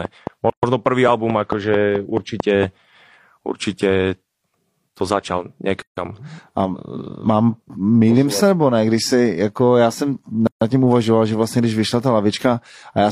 Možno prvý album akože určite, určitě to začal někam. A mám, mýlim se nebo ne, když si, ako ja som nad tím uvažoval, že vlastně když vyšla ta lavička a já